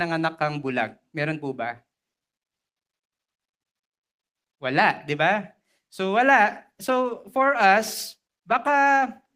pinanganak kang bulag? Meron po ba? Wala, di ba? So wala. So for us, baka